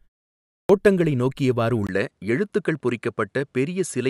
தோட்டங்களை நோக்கியவாறு உள்ள எழுத்துகள் பொறிக்கப்பட்ட பெரிய சிலை